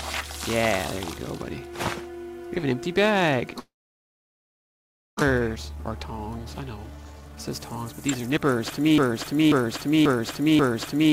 Yeah, there you go, buddy. We have an empty bag. nippers. Or tongs, I know. It says tongs, but these are nippers to me. most